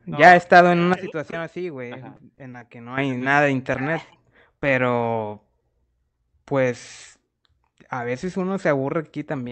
Ya he estado en una situación así, güey, en la que no hay nada de internet, pero pues a veces uno se aburre aquí también,